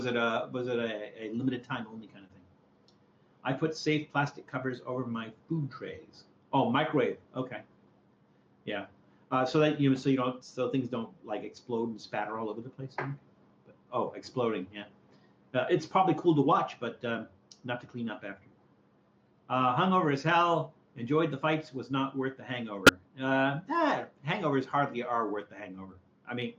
it a was it a, a limited time only kind of thing? I put safe plastic covers over my food trays. Oh, microwave. Okay. Yeah. Uh, so that you know, so you don't so things don't like explode and spatter all over the place. Oh, exploding. Yeah, uh, it's probably cool to watch, but um, not to clean up after. Uh, hungover as hell. Enjoyed the fights. Was not worth the hangover. Uh, ah, hangovers hardly are worth the hangover. I mean,